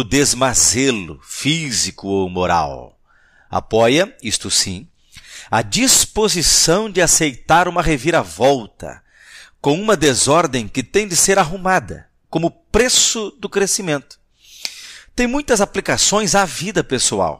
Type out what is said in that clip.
desmazelo físico ou moral. Apoia, isto sim, a disposição de aceitar uma reviravolta com uma desordem que tem de ser arrumada, como preço do crescimento. Tem muitas aplicações à vida pessoal,